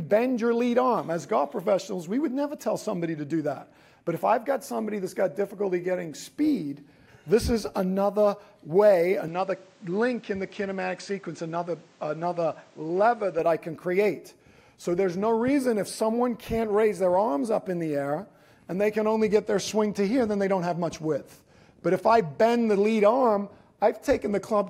bend your lead arm. As golf professionals, we would never tell somebody to do that. But if I've got somebody that's got difficulty getting speed, this is another way, another link in the kinematic sequence, another, another lever that I can create. So there's no reason if someone can't raise their arms up in the air and they can only get their swing to here, then they don't have much width. But if I bend the lead arm, I've taken the club